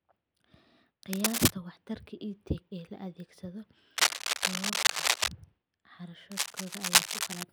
Qiyaasta waxtarka EdTech ee la adeegsaday tobankan daraasadood ayaa u kala